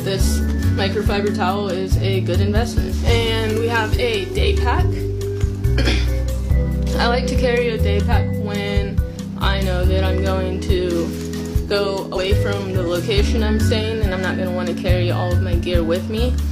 microfiber towel is a good investment. And we have a day pack like to carry a day pack when I know that I'm going to go away from the location I'm staying and I'm not going to want to carry all of my gear with me.